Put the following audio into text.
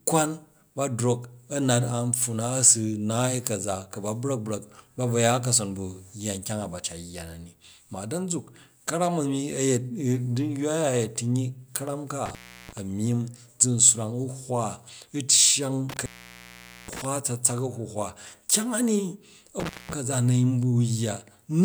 kwan tre drok a̱ nat an pfwu na a̱ su naai ka̱za, ku ba brak u̱ brak ba bvo ya ha̱son bu nhyang a ba cat yya na ni ma dan zuk ka̱ram a̱mi a̱yet, du̱yywa a̱ya a̱ yet tunyi ka̱ram ka a̱myimm zu swrang a hwa u̱ ayang hwa atstsak a̱honhwa kyang a̱ni ka̱za na̱ yin ba̱ yya,